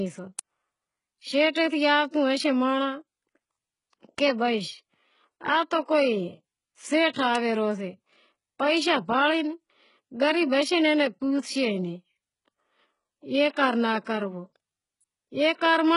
سے باقی سیٹھ تھیں آوتو ہوئیشے مانڑاں نیں کہیشے کہ بھئ آز تو کائی سیٹھ آوے ریو شے پیشا گریب ناں پوشسے نیں، اہنکار ناں کرو،